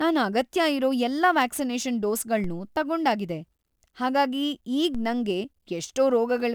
ನಾನ್ ಅಗತ್ಯ ಇರೋ ಎಲ್ಲಾ ವ್ಯಾಕ್ಸಿನೇಷನ್ ಡೋಸ್‌ಗಳ್ನೂ ತಗೊಂಡಾಗಿದೆ. ಹಾಗಾಗಿ ಈಗ್ ನಂಗೆ ಎಷ್ಟೋ ರೋಗಗಳ್‌